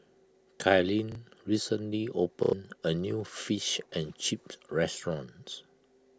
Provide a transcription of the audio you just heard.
Kaylynn recently opened a new Fish and Chips restaurants